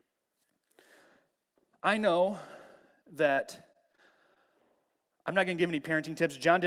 I know that I'm not going to give any parenting tips. John did